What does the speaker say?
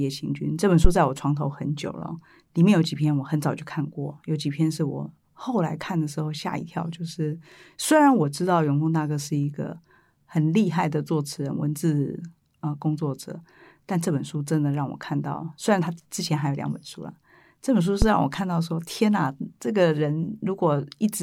夜行军》这本书，在我床头很久了。里面有几篇我很早就看过，有几篇是我后来看的时候吓一跳。就是虽然我知道永丰大哥是一个很厉害的作词人、文字啊工作者，但这本书真的让我看到，虽然他之前还有两本书了。这本书是让我看到说，天哪，这个人如果一直